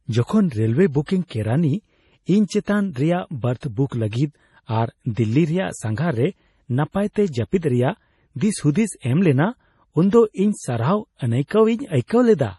ᱡᱚᱠᱷᱚᱱ railway booking ᱠᱮᱨᱟᱱᱤ ᱤᱧ ᱪᱮᱛᱟᱱ ᱨᱮᱭᱟᱜ ᱵᱟᱨᱛᱷ ᱵᱩᱠ ᱞᱟᱹᱜᱤᱫ ᱟᱨ ᱫᱤᱞᱞᱤ ᱨᱮᱭᱟᱜ ᱥᱟᱸᱜᱷᱟᱨ ᱨᱮ ᱱᱟᱯᱟᱭᱛᱮ ᱡᱟᱹᱯᱤᱫ ᱨᱮᱭᱟᱜ ᱫᱤᱥᱦᱩᱫᱤᱥᱮ ᱮᱢ ᱞᱮᱱᱟ ᱩᱱᱫᱚ ᱤᱧ ᱥᱟᱨᱦᱟᱣ ᱟᱹᱱᱟᱹᱭᱠᱟᱹᱣ ᱤᱧ ᱟᱭᱠᱟᱹᱣ ᱞᱮᱫᱟ ᱾